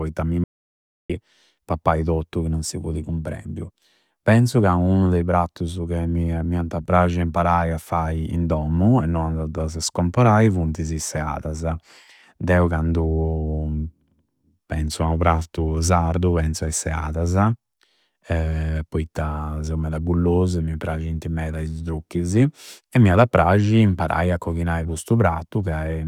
poitta a mimma pappai tottu chi non si fudi cumprendiu. Pensu ca unu de i prattusu m'ianta a prasci a imparai a fai in dommu e non a dasa comporai, funtisi is seadasa. Deu candu penzu a u prattu sardu, pensu a is seadasa, poitta seu meda gullosu e mi prghinti medasa is drucchisi e m'iada prasci imparai a coghinai custu prattua ca è